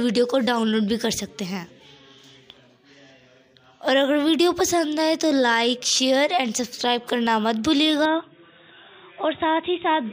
video को download भी कर सकते हैं और अगर वीडियो पसंद आए तो लाइक शेयर एंड सब्सक्राइब करना मत भूलिएगा और साथ ही साथ